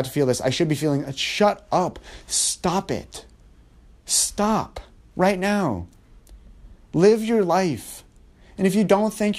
to feel this? I should be feeling uh, Shut up. Stop it. Stop right now. Live your life. And if you don't think